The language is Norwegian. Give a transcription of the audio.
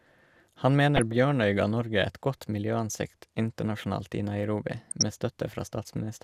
Han mener Bjørnøy ga Norge et godt miljøansikt internasjonalt i Nairobi, med støtte fra statsministeren.